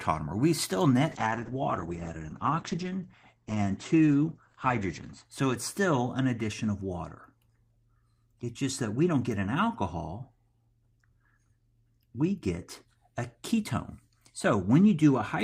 tautomer. We still net added water. We added an oxygen and two hydrogens. So it's still an addition of water. It's just that we don't get an alcohol. We get a ketone. So when you do a